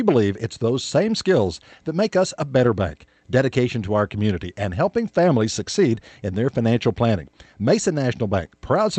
believe it's those same skills that make us a better bank dedication to our community, and helping families succeed in their financial planning. Mason National Bank, proud